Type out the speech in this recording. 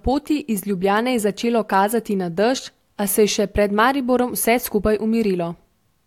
poti iz Ljubljane je začelo kazati na dež, a se je še pred Mariborom vse skupaj umirilo.